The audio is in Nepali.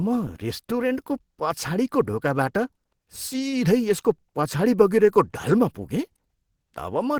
म रेस्टुरेन्टको पछाडिको ढोकाबाट सिधै यसको पछाडि बगिरहेको ढलमा पुगेँ तब म